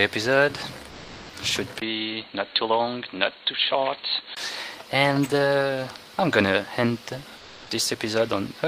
episode should be not too long, not too short. And uh, I'm gonna end this episode on a